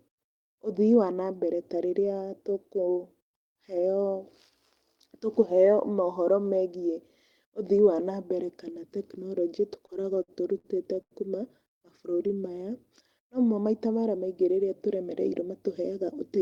ũthii wa na mbere. Ta rĩrĩa tũkũheo mohoro megiĩ ũthii wa na mbere kana tekinoronjĩ tũkoragwo tũrutĩte kuma, mabũrũri maya. Rĩmwe maitra marĩa maingĩ tũremereirwo nĩ matũheaga